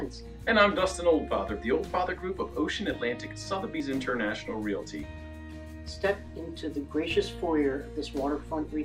Vance. And I'm Dustin Oldfather of the Oldfather Group of Ocean Atlantic Sotheby's International Realty. Step into the gracious foyer of this waterfront